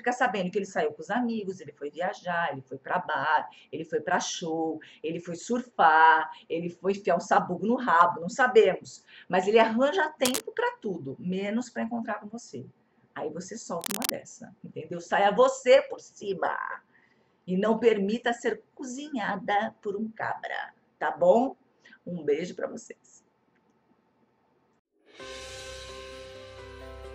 fica sabendo que ele saiu com os amigos, ele foi viajar, ele foi para bar, ele foi para show, ele foi surfar, ele foi enfiar um sabugo no rabo, não sabemos. Mas ele arranja tempo para tudo, menos para encontrar com você. Aí você solta uma dessa, entendeu? Saia você por cima e não permita ser cozinhada por um cabra, tá bom? Um beijo para vocês. Thank you.